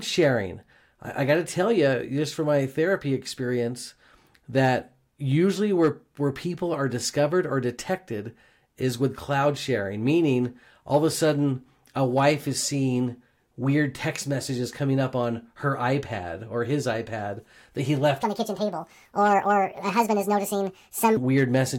sharing. I, I got to tell you, just from my therapy experience, that usually where where people are discovered or detected is with cloud sharing, meaning all of a sudden a wife is seeing weird text messages coming up on her iPad or his iPad that he left on the kitchen table or or a husband is noticing some weird messages